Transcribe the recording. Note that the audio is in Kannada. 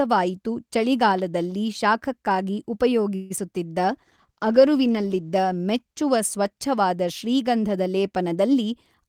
ಪ್ರಾಪ್ತವಾಯಿತು ಚಳಿಗಾಲದಲ್ಲಿ ಶಾಖಕ್ಕಾಗಿ ಉಪಯೋಗಿಸುತ್ತಿದ್ದ ಅಗರುವಿನಲ್ಲಿದ್ದ ಮೆಚ್ಚುವ ಸ್ವಚ್ಛವಾದ ಶ್ರೀಗಂಧದ ಲೇಪನದಲ್ಲಿ